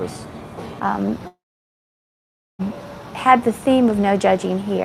Um, had the theme of no judging here,